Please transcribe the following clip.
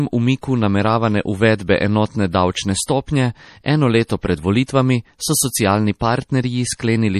umiku nameravane uvedbe enotne davčne stopnje, eno leto pred volitvami, so socialni partnerji sklenili